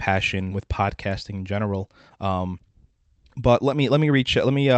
passion with podcasting in general. Um, but let me let me reach let me